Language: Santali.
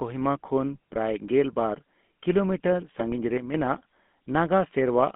ᱠᱳᱦᱤᱢᱟ ᱠᱷᱚᱱ ᱯᱨᱟᱭ ᱜᱮᱞ ᱵᱟᱨ ᱠᱤᱞᱳᱢᱤᱴᱟᱨ ᱥᱟᱸᱜᱤᱧᱨᱮ ᱢᱮᱱᱟᱜ ᱱᱟᱜᱟ ᱥᱮᱨᱣᱟ